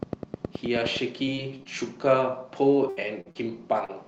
Hiyashi Chuka Pho and Kimbap